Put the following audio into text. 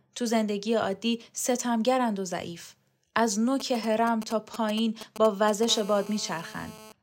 تو زندگی عادی ستمگرند و ضعیف از نوک هرم تا پایین با وزش باد میچرخند